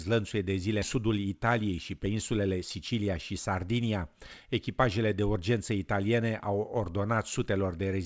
dezlănțuie de zile sudul Italiei și pe insulele Sicilia și Sardinia. Echipajele de urgență italiene au ordonat sutelor de